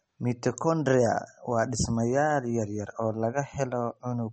Mitochondria waa dhismayaal yaryar oo laga helo unug